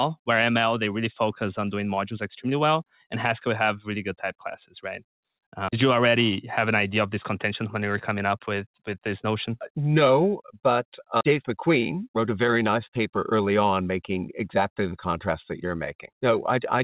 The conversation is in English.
where ML they really focus on doing modules extremely well, and Haskell have really good type classes, right? Uh, did you already have an idea of this contention when you were coming up with with this notion? Uh, no, but uh, Dave MacQueen wrote a very nice paper early on, making exactly the contrast that you're making. No, I, I